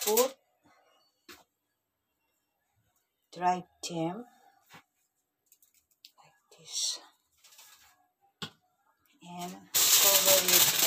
put dried jam like this and cover with